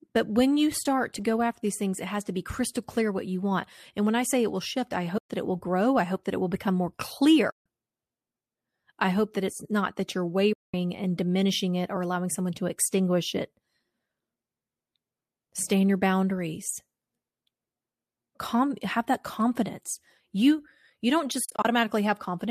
but when you start to go after these things, it has to be crystal clear what you want. And when I say it will shift, I hope that it will grow. I hope that it will become more clear. I hope that it's not that you're wavering and diminishing it or allowing someone to extinguish it. Stay in your boundaries. have that confidence. You you don't just automatically have confidence.